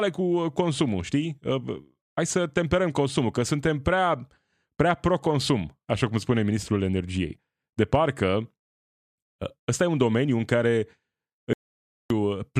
cu uh, consumul, știi? Uh, hai să temperăm consumul, că suntem prea, prea pro-consum, așa cum spune Ministrul Energiei. De parcă, uh, ăsta e un domeniu în care știu,